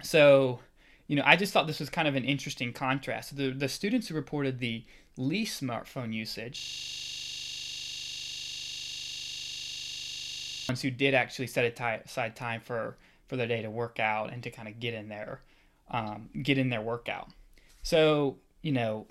so, you know, I just thought this was kind of an interesting contrast. The, the students who reported the least smartphone usage, ones who did actually set aside time for for their day to work out and to kind of get in there, um, get in their workout. So you know